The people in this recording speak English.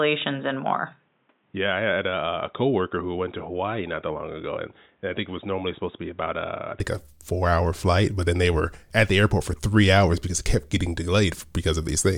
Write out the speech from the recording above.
and more. Yeah, I had a, a coworker who went to Hawaii not that long ago, and, and I think it was normally supposed to be about a, I think a four hour flight, but then they were at the airport for three hours because it kept getting delayed because of these things.